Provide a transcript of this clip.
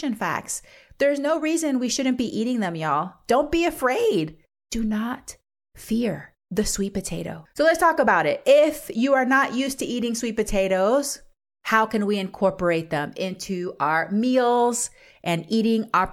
facts. There's no reason we shouldn't be eating them, y'all. Don't be afraid. Do not fear the sweet potato. So let's talk about it. If you are not used to eating sweet potatoes, how can we incorporate them into our meals and eating